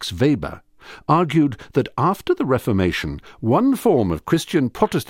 Weber argued that after the Reformation, one form of Christian